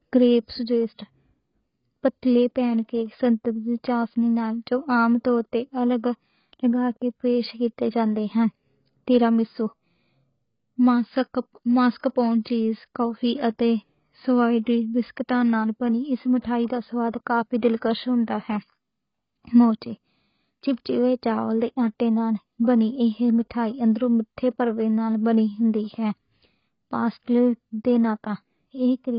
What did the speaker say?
کریپس، پتلے pain cakes, specially, جو عام طور تے الگ الگ طرح پیش کیتے جان دے ہن۔ تیرامیسو، ماسکارپونے، کافی تے، سوادلی، بسکٹاں نال پانی، اس مٹھائی دا سواد کافی دلچسپ ہوندا ہے۔ موچی، چب چیوے چاول دے آٹے نال بنی، ایہ مٹھائی اندروں مٹھے بھراؤے نال بنی ہندی ہے۔ بیسکلی دے ناتے ایہہ کری۔